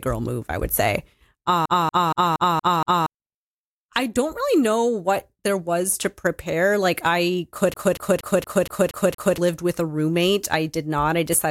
girl move, I would say. Um, I don't really know what there was to prepare. Like, I could lived with a roommate. I did not. I decided